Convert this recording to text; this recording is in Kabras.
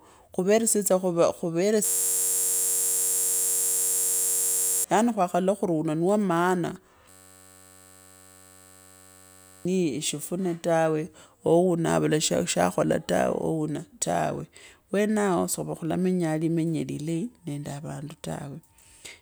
khuveresye tsa, khuveresye yaani khukhalola khuri uno ni wamaana enini eshifune tawe, ooh wauno avula shakhola tawe wenao si khuva khulamenyaa limenya lilainende avandu tawe.